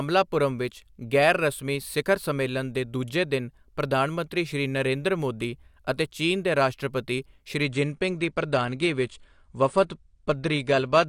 ਮਮੱਲਾਪੁਰਮ ਵਿੱਚ ਗ਼ੈਰ ਰਸਮੀ ਸਿਖਰ ਸੰਮੇਲਨ ਦੇ ਦੂਜੇ ਦਿਨ ਪ੍ਰਧਾਨ ਮੰਤਰੀ ਸ਼੍ਰੀ ਨਰੇਂਦਰ ਮੋਦੀ ਅਤੇ ਚੀਨ ਦੇ ਰਾਸ਼ਟਰਪਤੀ ਸ਼ੀ ਜਿਨਪਿੰਗ ਦੀ ਪ੍ਰਧਾਨਗੀ ਵਿੱਚ ਵਫ਼ਦ ਪੱਧਰੀ ਗੱਲਬਾਤ